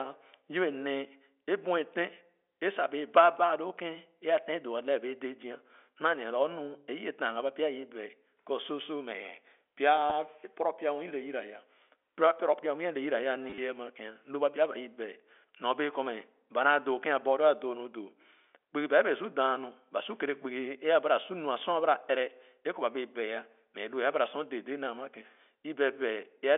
yebe é buɛteh e sa bee baabaa lo ken é a ten doo alɛɛ a bee dè zia naa le na lor nu e iye daga ba pya aibee kɔ sor sor mɛ pya pya poro pya nwii a yira ya a mi-ee lu ba pya a i bee norbee kɔ nɛ ba naa doo keh a borloo a do nu doo kpugi bee bee su daa nu ba su kɛɛrɛ kpugi baa bee su daa nu ba su kɛɛrɛ kpugi e a bara e kɔ ba e bee mɛ a lua a laba sor dede naa ma ken é beb beb é